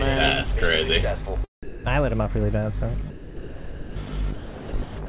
man. That's crazy. I lit him up really bad, so.